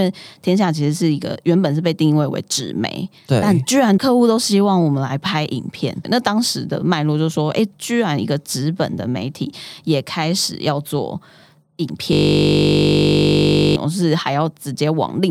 为天下其实是一个原本是被定位为纸媒，对，但居然客户都希望我们来拍影片，那当时的脉络就说，哎，居然一个纸本的媒体也开始要做影片，而是还要直接往